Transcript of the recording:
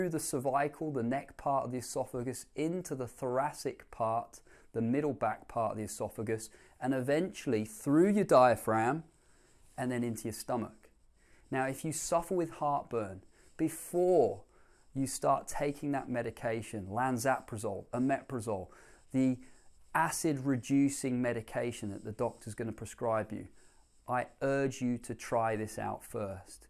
the cervical, the neck part of the esophagus, into the thoracic part, the middle back part of the esophagus, and eventually through your diaphragm and then into your stomach. Now, if you suffer with heartburn before you start taking that medication, Lansoprazole, omeprazole, the acid reducing medication that the doctor's going to prescribe you, I urge you to try this out first.